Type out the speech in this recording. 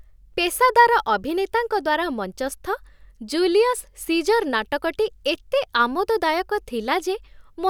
ପେସାଦାର ଅଭିନେତାଙ୍କ ଦ୍ୱାରା ମଞ୍ଚସ୍ଥ 'ଜୁଲିୟସ୍ ସିଜର୍' ନାଟକଟି ଏତେ ଆମୋଦଦାୟକ ଥିଲା ଯେ